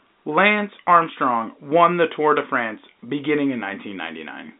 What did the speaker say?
Lance Armstrong won the Tour de France beginning in 1999.